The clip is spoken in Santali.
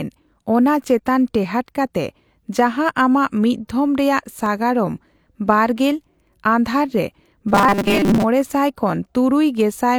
ᱚᱱᱟ ᱪᱮᱛᱟᱱ ᱴᱮᱦᱟᱸᱴ ᱠᱟᱛᱮ ᱡᱟᱦᱟᱸ ᱟᱢᱟᱜ ᱢᱤᱫᱷᱷᱚᱢ ᱨᱮᱭᱟᱜ ᱥᱟᱜᱟᱲᱚᱢ ᱵᱟᱨᱜᱮᱞ'ᱟᱫᱷᱟᱨ ᱨᱮ ᱵᱟᱨᱜᱮᱞ ᱢᱚᱲᱮ ᱥᱟᱭ ᱠᱷᱚᱱ ᱛᱩᱨᱩᱭ ᱜᱮᱥᱟᱭ